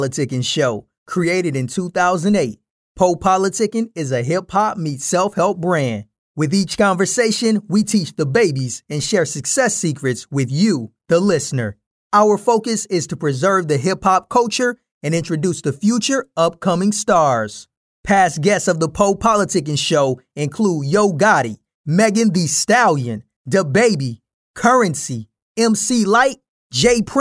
Politicking Show, created in 2008. Poe Politicking is a hip hop meets self help brand. With each conversation, we teach the babies and share success secrets with you, the listener. Our focus is to preserve the hip hop culture and introduce the future upcoming stars. Past guests of the Poe Politicking Show include Yo Gotti, Megan Thee Stallion, DaBaby, Currency, MC Lyte, Jay